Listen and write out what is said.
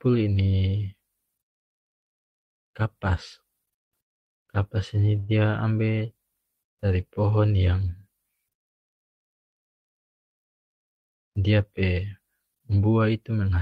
ini kapas kapas saja dia ambe dari pohon yang dia pe buah itu